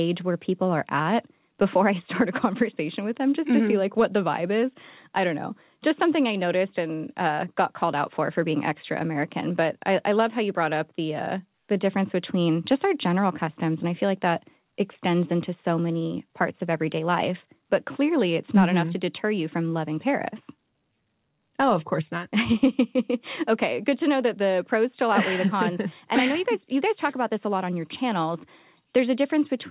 gauge where people are at before I start a conversation with them just to mm-hmm. see like what the vibe is. I don't know. Just something I noticed and uh, got called out for for being extra American. But I, I love how you brought up the uh, the difference between just our general customs, and I feel like that extends into so many parts of everyday life. But clearly, it's not mm-hmm. enough to deter you from loving Paris. Oh, of course not. okay, good to know that the pros still outweigh the cons. and I know you guys you guys talk about this a lot on your channels. There's a difference